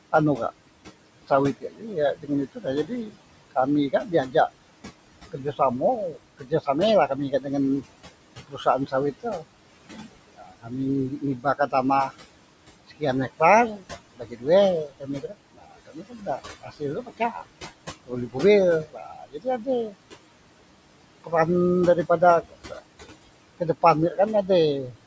anu kak sawet kak jadi ngan itu, jadi kami kak di ajak kerjasamo, kerjesame la kami kak dengan perusahaan sawet tu kan kami ngibahkan tanah sekian hektar bagi due kami tu kan, nah kami kan hasel tu pacak ntok beli mobel ha jadi ade peran daripada ke ke depan kak ade.